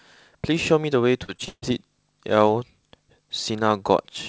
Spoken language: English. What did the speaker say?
please show me the way to Chesed El Synagogue